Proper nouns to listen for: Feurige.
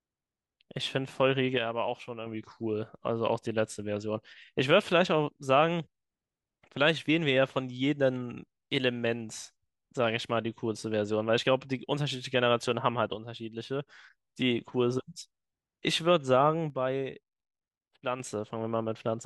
ich finde Feurige aber auch schon irgendwie cool. Also auch die letzte Version. Ich würde vielleicht auch sagen, vielleicht wählen wir ja von jedem Element, sage ich mal, die coolste Version, weil ich glaube, die unterschiedlichen Generationen haben halt unterschiedliche, die cool sind. Ich würde sagen, bei Pflanze, fangen wir mal mit Pflanze